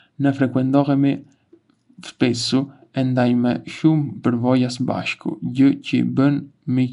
Ne frekuentojmë shpissu e ndajmë shumë përvoja së bashku, gjë që i bën